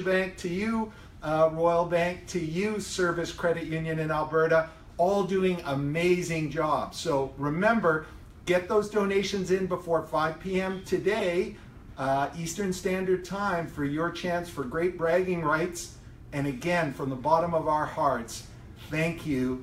to you, uh, Royal Bank, to you, Servus Credit Union in Alberta, all doing amazing jobs. So remember, get those donations in before 5 p.m. today, uh, Eastern Standard Time, for your chance for great bragging rights and again, from the bottom of our hearts, thank you